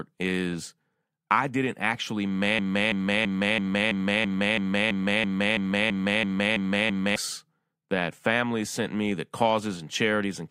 is I didn't actually manage links that families sent me, that causes and charities and